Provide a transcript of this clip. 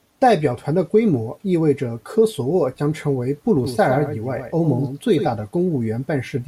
代表团的规模意味着科索沃将成为布鲁塞尔以外欧盟最大的公务员办事